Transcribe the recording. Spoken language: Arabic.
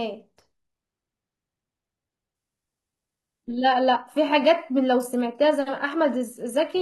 لا لا في حاجات من لو سمعتها زي ما احمد ز- زكي